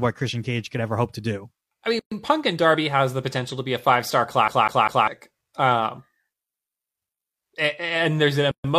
what Christian Cage could ever hope to do. I mean, Punk and Darby has the potential to be a five star classic. Um, and there's an